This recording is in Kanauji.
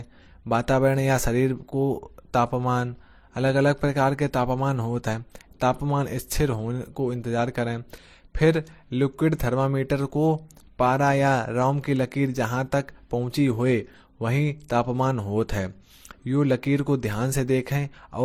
वातावरण के तापमान। या शरीर के तापमान नापने के लिए किया जाता है। तापमान मापने के लिए थर्मामीटर को सही जगह पर रखें। और तापमान के स्थिर होने का इंतज़ार करें। लिक्विड थर्मामीटर में मरकरी या ऐल्कहॉल की लाइन जहाँ तक पहुँचती है। वही तापमान होता है उस लाइन को ध्यान से देखें